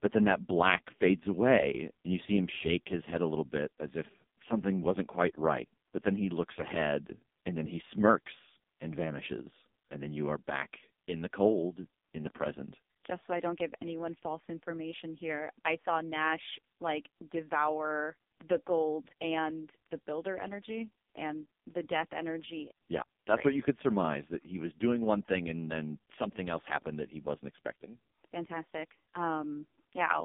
but then that black fades away and you see him shake his head a little bit as if something wasn't quite right but then he looks ahead and then he smirks and vanishes. And then you are back in the cold in the present. Just so I don't give anyone false information here, I saw Nash like devour the gold and the builder energy and the death energy. Yeah. That's right. what you could surmise that he was doing one thing and then something else happened that he wasn't expecting. Fantastic. Um yeah, I'll